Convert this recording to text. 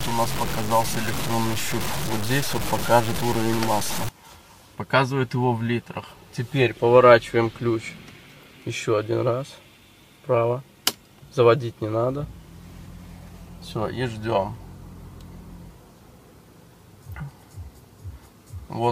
у нас показался электронный щуп. Вот здесь вот покажет уровень масла. Показывает его в литрах. Теперь поворачиваем ключ еще один раз. Право. Заводить не надо. Все, и ждем. Вот